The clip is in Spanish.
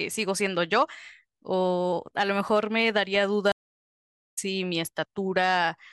sigo siendo yo o a lo mejor me daría dudas si mi estatura